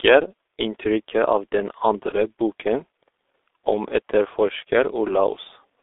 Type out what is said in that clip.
inntrykket av den andre boken om etterforsker Orla Os.